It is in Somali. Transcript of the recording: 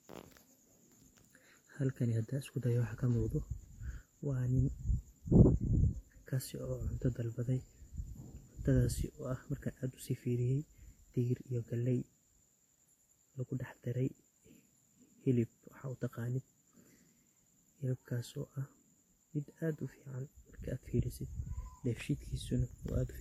Halkani hadaan isku dayo waxa ka muuqdo waa nin kaasi oo cunta dalbaday ,cuntadaasi oo ah markaan aad usii firiyay digir iyo galley lagu dhax daray hilib waxaad u taqaano. Hilibkaas oo aha mid aad u fiican dhefshiidkisa in uu aad u